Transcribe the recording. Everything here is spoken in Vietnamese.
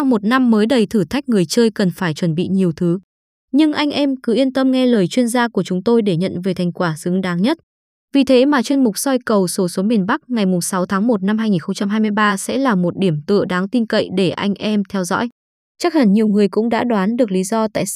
một năm mới đầy thử thách người chơi cần phải chuẩn bị nhiều thứ. Nhưng anh em cứ yên tâm nghe lời chuyên gia của chúng tôi để nhận về thành quả xứng đáng nhất. Vì thế mà chuyên mục soi cầu sổ số miền Bắc ngày 6 tháng 1 năm 2023 sẽ là một điểm tựa đáng tin cậy để anh em theo dõi. Chắc hẳn nhiều người cũng đã đoán được lý do tại